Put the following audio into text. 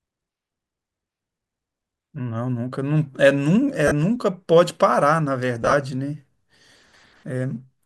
Não, nunca, não, é, nun, é nunca pode parar, na verdade, né?